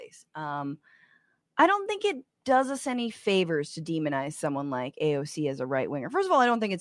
place. Um, I don't think it does us any favors to demonize someone like AOC as a right winger. First of all, I don't think it's